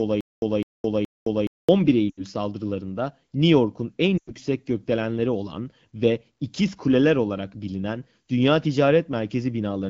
11 Eylül saldırılarında New York'un en yüksek gökdelenleri olan ve ikiz kuleler olarak bilinen Dünya Ticaret Merkezi binalarına